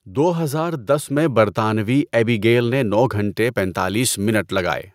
دو ہزار دس میں برطانوی ایبی گیل نے نو گھنٹے پینتالیس منٹ لگائے۔